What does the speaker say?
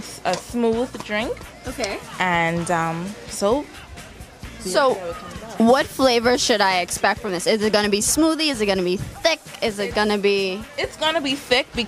a smooth drink. Okay. And um, so. So, what flavor should I expect from this? Is it going to be smoothie? Is it going to be thick? Is it going to be? It's going to be thick